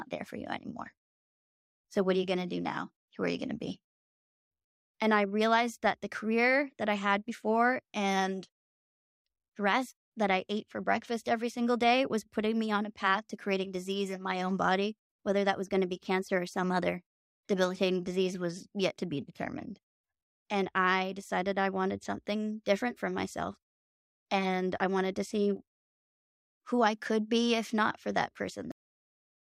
not there for you anymore. So, what are you going to do now? Who are you going to be? And I realized that the career that I had before and dress that I ate for breakfast every single day was putting me on a path to creating disease in my own body, whether that was going to be cancer or some other debilitating disease was yet to be determined. And I decided I wanted something different from myself. And I wanted to see who I could be if not for that person that behind.